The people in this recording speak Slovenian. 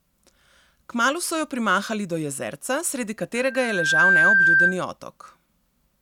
Kmalu so jo primahali do jezerca, sredi katerega je ležal neobljudeni otok.